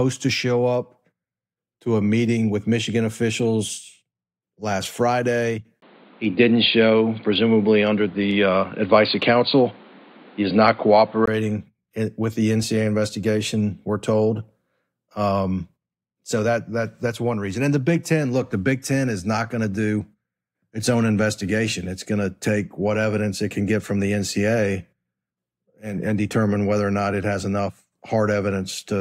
to show up to a meeting with Michigan officials last Friday. He didn't show, presumably under the uh, advice of counsel. He is not cooperating in, with the NCAA investigation, we're told. Um, so that that that's one reason. And the Big Ten, look, the Big Ten is not going to do its own investigation. It's going to take what evidence it can get from the NCAA and and determine whether or not it has enough hard evidence to